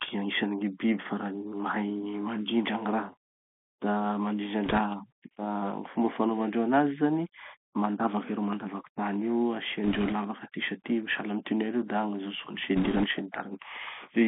agnisan'ny gny biby farany gny mahay mandrindra gny raha. Da mandrindran-draha. Da gny fomba fanaovandreo anazy zany, mandavaky ereo, mandavaky tany eo, asiandreo lavaky aty sy aty sahala amy tunnel io. Da agny ijotsoany sy idirany sy ny tariny. De